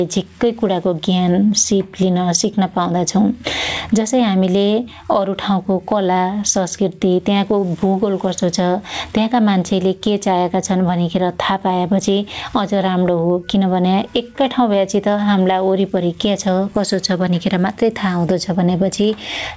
झिक्कै कुणाको ज्ञान, सिप लिन सिक्न पाउदा छौ । जसै हामिले अरु ठाँउको कला सस्कृति त्यहाको भुगोल कसो छ त्याहाँका मान्छेले के चायाका छन भनिखेर था पायापछि अज राणो हो । किन भन्या एक्काई ठाँउ भ्याछि त हाम्ला वरिपरि क्या छ कसो छ भनिखेर मात्रै था हुदो छ भन्यापछी